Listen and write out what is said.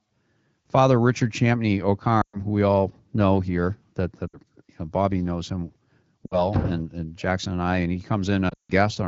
Father Richard Champney O'Carm, who we all know here, that, that are, you know, Bobby knows him well, and, and Jackson and I, and he comes in as a guest on